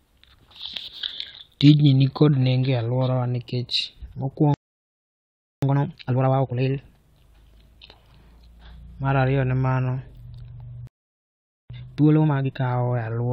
Tijni nikod nengo e aluora wa nikech mokuongo ni alworawa ok lil mar ariyo ni mano thuolo magikawo e alwora